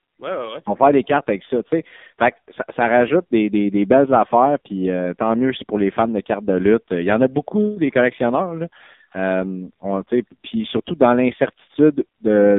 On va faire des cartes avec ça, tu sais. ça, rajoute des, belles affaires, puis euh, tant mieux pour les fans de cartes de lutte. Euh, il y en a beaucoup des collectionneurs, là. Euh, on, puis surtout dans l'incertitude de,